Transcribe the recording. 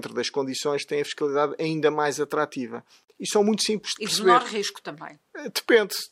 das condições, têm a fiscalidade ainda mais atrativa. E são muito simples de perceber. E de menor risco também. Eh, depende.